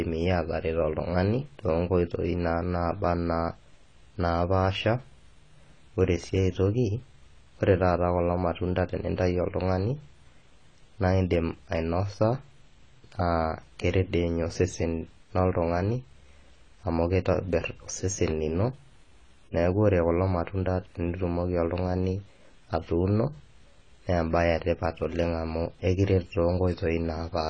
iyie ataret oltung'ani, tonkoitoii naa naba anaa napaasha, ore si aitoki, ore taata kulo matunda tenintayu oltung'ani, na idim ainosa, ah keret dinye osesen loltung'ani, amu kitobir osesen lino, neeku ore kulo matunda tenitumoki oltung'ani atuuno, nebae etipat oleng amu ekiret tonkoitoi napaasha.